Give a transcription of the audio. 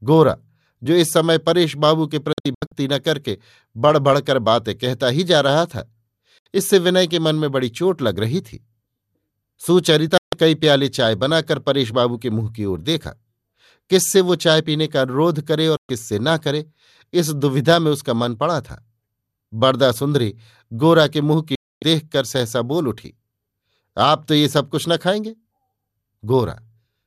गोरा जो इस समय परेश बाबू के प्रति भक्ति न करके बढ़ बातें कहता ही जा रहा था इससे विनय के मन में बड़ी चोट लग रही थी सुचरिता कई प्याले चाय बनाकर परेश बाबू के मुंह की ओर देखा किससे वो चाय पीने का अनुरोध करे और किससे ना करे इस दुविधा में उसका मन पड़ा था बरदा सुंदरी गोरा के मुंह की देखकर सहसा बोल उठी आप तो ये सब कुछ ना खाएंगे गोरा